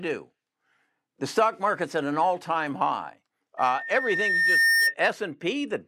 do? The stock market's at an all-time high. Uh, everything's just the S and P, the